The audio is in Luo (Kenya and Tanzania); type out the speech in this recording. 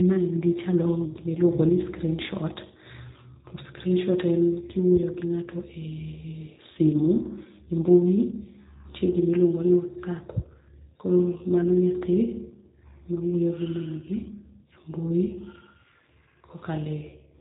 Maendi chalo gima iluongo ni Screenshot, to screenshot en kiwuoyo gi ngato e simu e mbui nitie gima iluongi ni Whatsapp, koro mano nyathi ma wuoyo gi min gi e mbui kokalo e